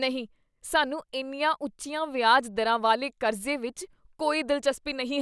ਨਹੀਂ! ਸਾਨੂੰ ਇੰਨੀਆਂ ਉੱਚੀਆਂ ਵਿਆਜ ਦਰਾਂ ਵਾਲੇ ਕਰਜ਼ੇ ਵਿੱਚ ਕੋਈ ਦਿਲਚਸਪੀ ਨਹੀਂ